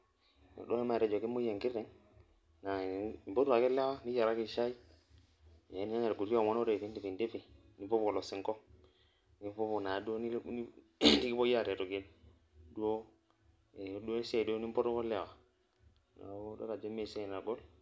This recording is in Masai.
Teneku duo matejo kemoi enkiteng, na impotu ake lewa, niyiaraki shai, ninyanya irkuti omon ore pidipidipi, nipuopuo olosinko. Nipuopuo naduo nikipuo aretoki duo esiai duo nimpotoko lewa. Neeku idol ajo mesiai nagol,